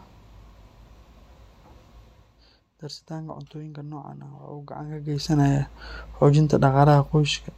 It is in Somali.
Darsitaanka cuntooyinka noocan ah waxa uu gacan ka geysanayaa xoojinta dhaqaalaha qoysaska